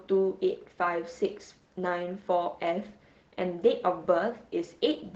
two eight five six nine four F and date of birth is eight